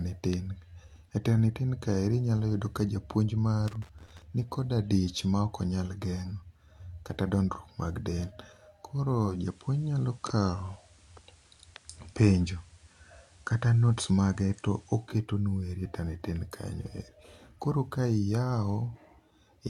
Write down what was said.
Tanitin, e tanitin kae inyalo yudo ni japuonj maru nikoa dich maok onyal gengo kata dondruok mar del. Koro japuonj nyalo kao penjo kata notes maru toketonu e tatinit kanyo ero, koro ka iyao